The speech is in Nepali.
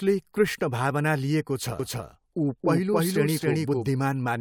कृष्ण भावना लिएको छ, ऊ पहिलो श्रेणीको बुद्धिमान